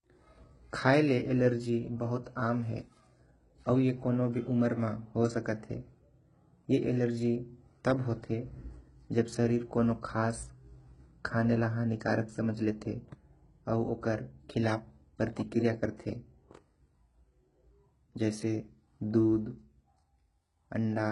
खाए ले अलर्जी बहुत आम हे आऊ ए कोनो भी उमर म हो सकत हे। ए अलर्जी तब होते जब शरीर कोनो खास खाने ल हानि कारक समज लेते। आऊ ओकर खिलाफ प्रतिक्रिया करते। जैसे दूध अंडा